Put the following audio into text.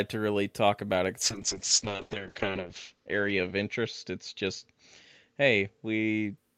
to really talk about it since it's not their kind of area of interest. It's just, hey, we